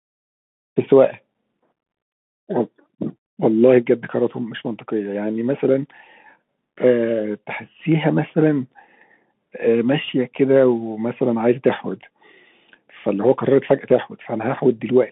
في السواقه والله بجد قراراتهم مش منطقيه يعني مثلا آه تحسيها مثلا آه ماشيه كده ومثلا عايزه تحود فاللي هو قررت فجاه تحود فانا هحود دلوقتي